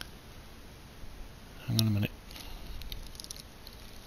Hang on a minute.